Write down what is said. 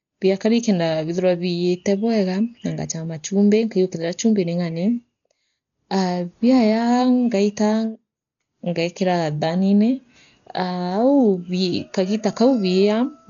biakaraa ikendaa biithirwa biite bwega na ngachama chumbi nkaigua kethira chumbi niingani aa biaya nga ngaita ngeekira thaanine aa ou kagiita kau biia